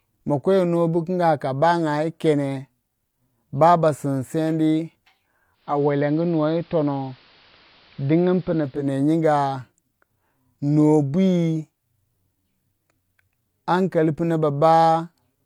makwe nobo kunga ka bengai yi kene ba ba sinsendi wei engu puwa yitonoh dingin pina ba nyinga nobwi ahin kali ba bah